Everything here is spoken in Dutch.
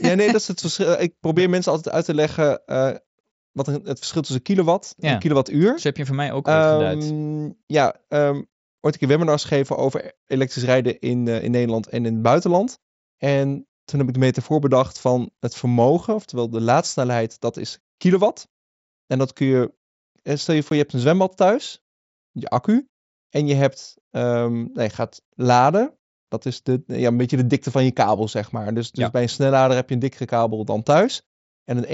ja, nee, dat is het verschil. Ik probeer mensen altijd uit te leggen eh, wat het verschil tussen kilowatt en kilowattuur. Dus heb je voor mij ook uitgeduid. Um, ehm, ja, um, ooit een keer webinars gegeven over elektrisch rijden in, eh, in Nederland en in het buitenland. En toen heb ik de metafoor bedacht van het vermogen, oftewel de laadsnelheid, dat is kilowatt. En dat kun je stel je voor, je hebt een zwembad thuis, je accu, en je hebt, ehm, nee, gaat laden. Dat is de, ja, een beetje de dikte van je kabel, zeg maar. Dus, dus bij een snellader heb je een dikkere kabel dan thuis. En een